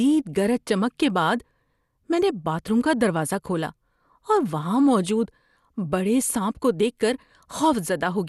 شدید گرج چمک کے بعد، میں نے باتھ روم کا دروازہ کھولا اور وہاں موجود بڑے سانپ کو دیکھ کر خوف زدہ ہو